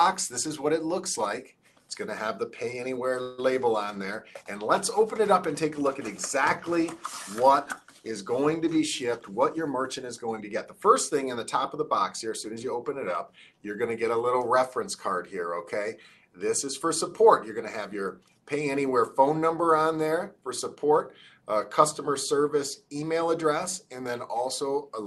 box. This is what it looks like. It's going to have the Pay Anywhere label on there. And let's open it up and take a look at exactly what is going to be shipped, what your merchant is going to get. The first thing in the top of the box here, as soon as you open it up, you're going to get a little reference card here, okay? This is for support. You're going to have your Pay Anywhere phone number on there for support, customer service email address, and then also a